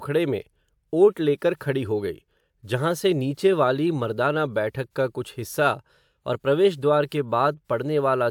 गोखडे में, ओट लेकर खडी हो गई, जहाँ से नीचे वाली मर्दाना बैठक का कुछ हिस्सा, और प्रवेश द्वार के बाद, पडने वाला